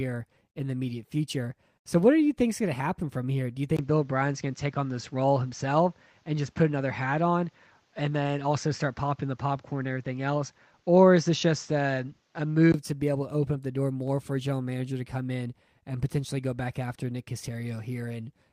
here in the immediate future. So, what do you think is going to happen from here? Do you think Bill O'Brien's going to take on this role himself and just put another hat on, and then also start popping the popcorn and everything else, or is this just a, a move to be able to open up the door more for a general manager to come in and potentially go back after Nick Caserio here in